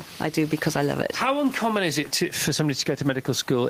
I do because I love it. How uncommon is it to, for somebody to go to medical school